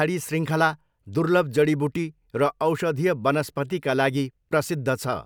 शृङ्खला दुर्लभ जडीबुटी र औषधीय वनस्पतिका लागि प्रसिद्ध छ।